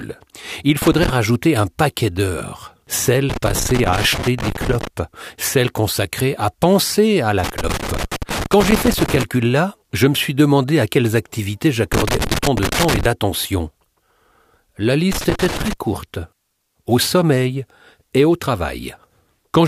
il faudrait rajouter un paquet d'heures, celles passées à acheter des clopes, celles consacrées à penser à la clope. Quand j'ai fait ce calcul-là, je me suis demandé à quelles activités j'accordais autant de temps et d'attention. La liste était très courte. Au sommeil et au travail. Quand